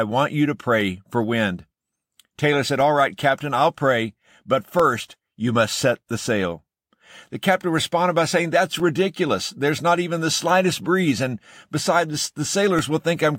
want you to pray for wind. Taylor said, All right, Captain, I'll pray, but first you must set the sail. The captain responded by saying, That's ridiculous. There's not even the slightest breeze, and besides, the sailors will think I'm